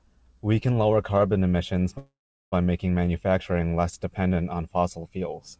We can lower carbon emissions by making manufacturing less dependent on fossil fuels.